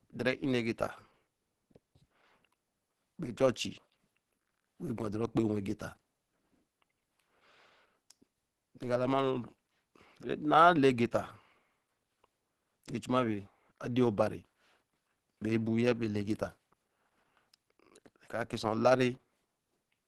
de rɛ nnɛ geta be chɔɔchi we gwā aderɔ kpennwɛ egela, bi mga lamarū nnaa ele geta bee chuma be ade ɔbari bee buiyɛ beele geta. Rɛka kesā ɔlare